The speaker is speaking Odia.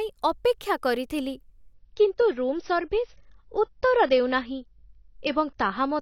ପାଇଁ ଅପେକ୍ଷା କରିଥିଲି, କିନ୍ତୁ ରୁମ୍ ସର୍ଭିସ୍ ଉତ୍ତର ଦେଉ ନାହିଁ ଏବଂ ତାହା